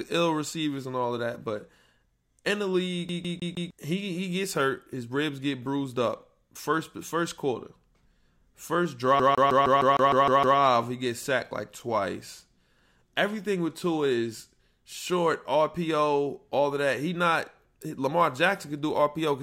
ill receivers and all of that, but in the league, he he gets hurt. His ribs get bruised up. First first quarter. First drive, he gets sacked like twice. Everything with Tua is short, RPO, all of that. He not Lamar Jackson could do RPO because